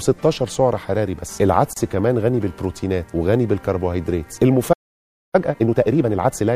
116 سعر حراري بس العدس كمان غني بالبروتينات وغني بالكربوهيدرات المفاجاه انه تقريبا العدس لا